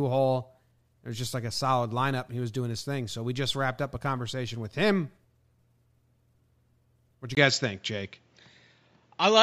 hole. It was just like a solid lineup. He was doing his thing. So we just wrapped up a conversation with him. What you guys think, Jake? I